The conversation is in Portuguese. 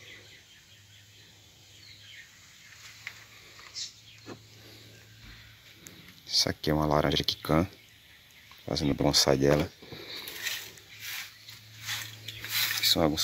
Aqui é uma laranja quicã, fazendo o bonsai dela. São alguns